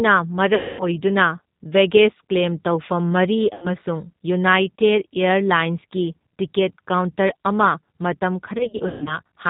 ꯃꯔꯝ ꯑꯣꯏꯗꯨꯅ baggage claim ꯇꯧꯐꯝ ꯃꯔꯤ ꯑꯃꯁꯨꯡ ꯌꯨꯅꯥꯏꯇꯦꯗ ꯑꯦꯔꯂꯥꯏꯟꯁꯀꯤ ꯇꯤꯀꯦꯠ ꯀꯥꯎꯟꯇꯔ ꯑꯃ ꯃꯇꯝ ꯈꯔꯒꯤ ꯑꯣꯏꯅ